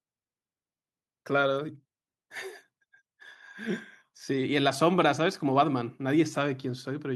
Claro. Sí, y en la sombra, ¿sabes? Como Batman. Nadie sabe quién soy, pero